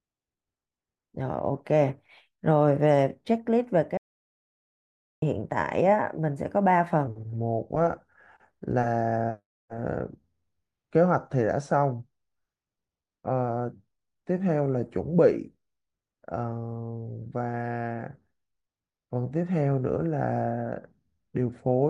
Rồi ok. Rồi về checklist về kế hiện tại á, mình sẽ có 3 phần. Một á, là ờ, kế hoạch thì đã xong Ờ, tiếp theo là chuẩn bị Ờ, và phần tiếp theo nữa là điều phối